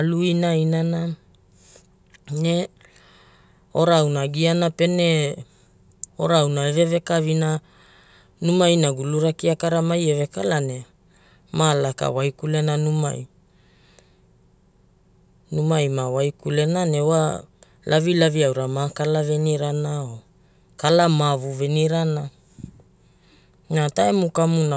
alu inainana. Ne ora auna agiaana, pene ora auna eve vekavina numa inagulura kiakara maie vekala ne ma laka waikulena numai numai ma waikulena. Ne wa lavilavi aura makala venirana o kalamavu venirana. Na taimu kamuna